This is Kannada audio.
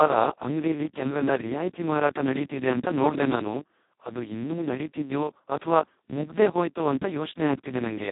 ಅಂಗ್ಡಿಲಿ ಕೆಲ್ವೆಲ್ಲ ರಿಯಾಯ್ತಿ ಮಾರಾಟ ನಡೀತಿದೆ ಅಂತ ನೋಡ್ದೆ ನಾನು. ಅದು ಇನ್ನೂ ನಡೀತಿದ್ಯೋ ಅಥ್ವಾ ಮುಗ್ದೇಹೋಯ್ತೋ ಅಂತ ಯೋಚ್ನೆ ಆಗ್ತಿದೆ ನಂಗೆ.